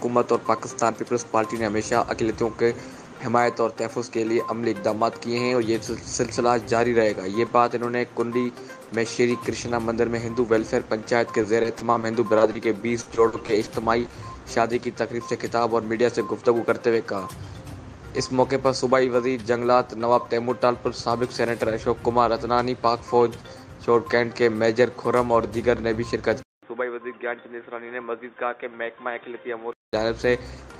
हुकूमत और Pakistan peoples party ने हमेशा अकलीतियों के हमायत और तहफ़ के लिए अमली इकदाम किए हैं और ये सिलसिला जारी रहेगा ये बात इन्होंने कुंडी में श्री कृष्णा मंदिर में हिंदू वेलफेयर पंचायत के जेर तमाम हिंदू बरदरी के बीस जोड़ों के इज्तमाही शादी की तकरीब से खिताब और मीडिया से गुफ्तु करते हुए कहा इस मौके पर सूबाई वजीर जंगलात नवाब तैमूर टालपुर सबक सैनेटर अशोक कुमार रतनानी पाक फौज चोर कैंट के मेजर खुरम और दीगर ने भी शिरकत की सूबाई वजीर ज्ञानचंद इसरानी ने मजीद कहा कि महकमा अखिलती अमूर की जानब से